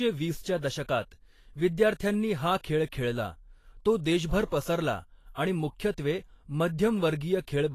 वीसच्या दशकात, विद्यार्थ्यांनी हा खेळ खेळला, तो देशभर पसरला आणि मुख्यत्वे मध्यमवर्गीय खेळ